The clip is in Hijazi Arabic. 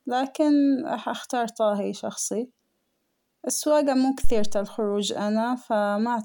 لكن راح أختارطاهى شخصى ، السواقة مو كثيرة الخروج أنا ، فا ما